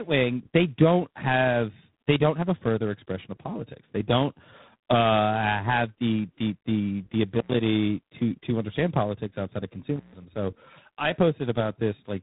wing, they don't have they don't have a further expression of politics. They don't uh, have the the the the ability to to understand politics outside of consumerism. So I posted about this like